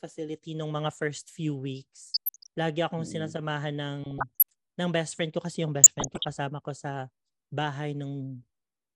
facility nung mga first few weeks, lagi akong mm. sinasamahan ng, ng best friend ko kasi yung best friend ko kasama ko sa bahay nung